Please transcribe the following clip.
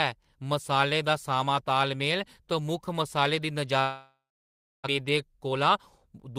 ऐ; मसालें दा सामां तालमेल ते मुक्ख मसाले दी नजाकत मेदें कोला